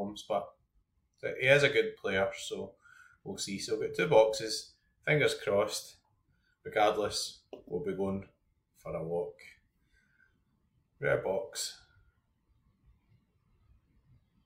But he is a good player, so we'll see. So we've got two boxes. Fingers crossed. Regardless, we'll be going for a walk. Rare box.